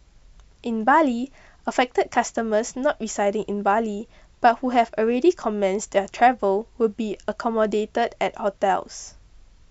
in Bali affected customers not residing in Bali but who have already commenced their travel will be accommodated at hotels